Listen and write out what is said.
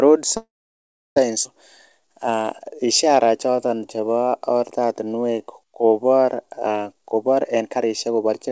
road signs ishara choto chebo oret kobar en karisiek, kobarchi